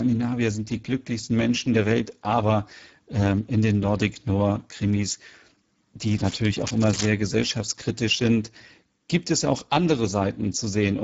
Skandinavier sind die glücklichsten Menschen der Welt, aber ähm, in den Nordic Nor Krimis, die natürlich auch immer sehr gesellschaftskritisch sind, gibt es auch andere Seiten zu sehen